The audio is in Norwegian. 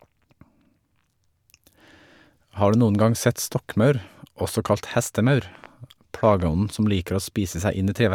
Har du noen gang sett stokkmaur, også kalt hestemaur, plageånden som liker å spise seg inn i